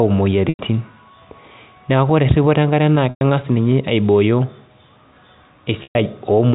moyiaritin. Neeku ore erripoto enkare na keng'as ninye aibooyo esiai